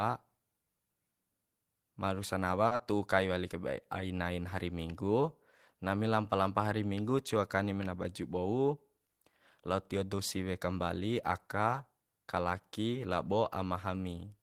maru sanawa tu't kai wali kai ai nain hari minggu nami lampa lampa hari minggu cua kani wali baju bou lao tio dou siwe kambali aka kalaki labo ama hami